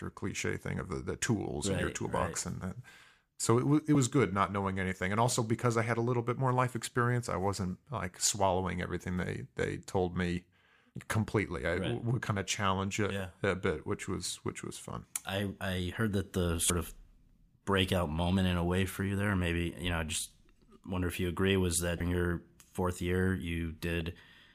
cliche thing of the, the tools right, in your toolbox right. and that so it, w- it was good not knowing anything and also because i had a little bit more life experience i wasn't like swallowing everything they they told me completely i right. would kind of challenge it yeah. a bit which was which was fun i i heard that the sort of breakout moment in a way for you there maybe you know i just wonder if you agree was that during your fourth year you did